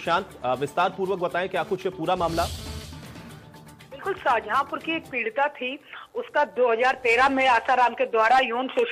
सुशांत विस्तार पूर्वक बताएं क्या कुछ पूरा मामला बिल्कुल शाहजहांपुर की एक पीड़िता थी उसका 2013 में आसाराम के द्वारा यौन शोषण